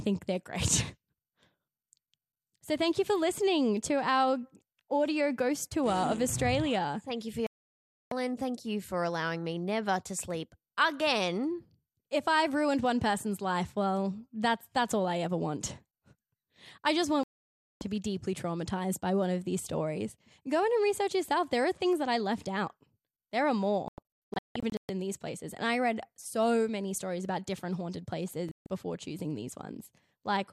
think they're great. so, thank you for listening to our audio ghost tour of Australia. Thank you for your Ellen. Thank you for allowing me never to sleep again. If I've ruined one person's life, well, that's that's all I ever want. I just want to be deeply traumatized by one of these stories. Go in and research yourself. There are things that I left out. There are more, like even just in these places. And I read so many stories about different haunted places before choosing these ones. Like